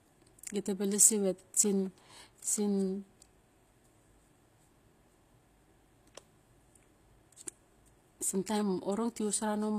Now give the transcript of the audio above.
gita ba lasi we sin sin sin taim orong ti xosora no